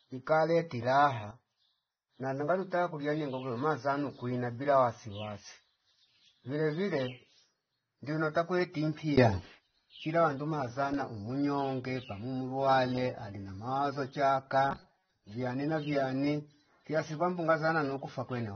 ikaleti laha nano ngana taya kuliya ningo gongoloma zanu kwina bila wasiwasi vile ndiwino takwe timpiya chilawa nduma asana umwinyo ngepa mumu lu wale ali na mwazo chaka viyanena viyani kiasi kwamba ungazana nokufa kwene